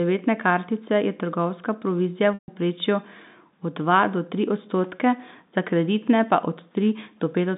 debetne kartice je trgovska provizija v povprečju od dva do tri odstotke, za kreditne pa od tri do pet